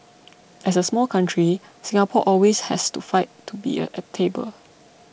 as a small country Singapore always has to fight to be at the table